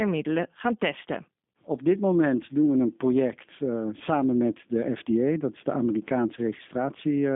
omkeermiddelen gaan testen. Op dit moment doen we een project eh, samen met de FDA, dat is de Amerikaanse registratieautoriteit